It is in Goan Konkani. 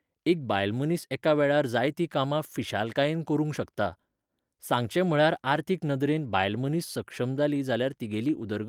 एक बायल मनीस एका वेळार जायतीं कामां फिशालकायेन करूंक शकता. सांगचें म्हळ्यार आर्थीक नदरेन बायल मनीस सक्षम जाली जाल्यार तिगेली उदरगत